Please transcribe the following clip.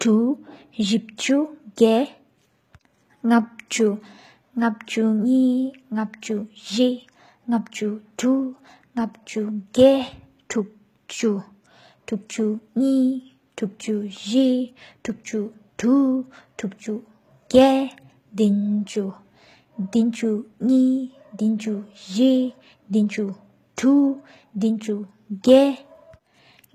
ཟེབ་ཆུ་གཡ། ནེབ་ཆུ། ནེབ་ཆུ་ནེ། ནེབ་ཆུ་ཟེ། ནེབ་ཆུ་ཐུག། ནེབ་ཆུ་གྱ། ཐུག་ཆུ། ཐུག་ཆུ་ནེ། ཐུག་ཆུ་ཟེ། ཐུག་ཆུ་ཐུག། ཐུག་ཆུ་གྱ། དན་ཆུ།